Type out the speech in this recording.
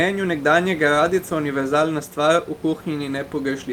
mnenju nekdanjega radijca univerzalna stvar, v kuhinji nepogrešljiva.